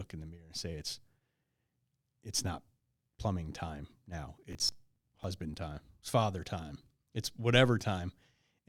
look in the mirror and say, "It's, it's not plumbing time now. It's husband time. It's father time. It's whatever time."